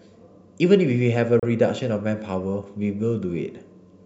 even we have a reduction of manpower we will do it